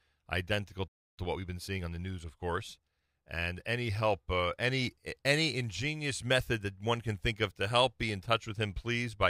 identical to what we've been seeing on the news, of course and any help, uh, any any ingenious method that one can think of to help, be in touch with him, please, by